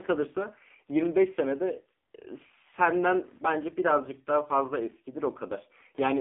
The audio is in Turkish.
kalırsa 25 senede e, senden bence birazcık daha fazla eskidir o kadar. Yani